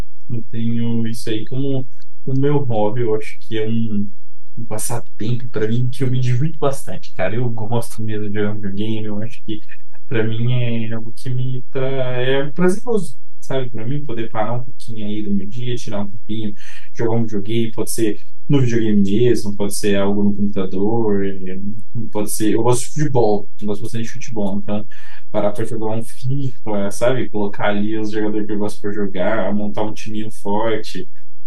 Eu tenho isso aí como o meu hobby. Eu acho que é um, um passatempo para mim que eu me divirto bastante, cara. Eu gosto mesmo de jogar videogame. Eu acho que para mim é algo que me tra... é prazeroso, sabe? Para mim poder parar um pouquinho aí do meu dia, tirar um tempinho, jogar um videogame, pode ser no videogame mesmo, pode ser algo no computador. Pode ser. Eu gosto de futebol. Eu gosto bastante de futebol. Então, parar pra jogar um FIFA, sabe? Colocar ali os jogadores que eu gosto pra jogar, montar um timinho forte.